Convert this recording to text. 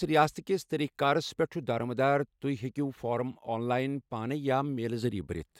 ریاست کِس طٔریقہٕ کارس پٮ۪ٹھ چھُ دارمٔدار تُہہ ہیٚکِو فارم آن لائن، پانے یا میلہٕ ذریعہٕ بٔرِتھ ۔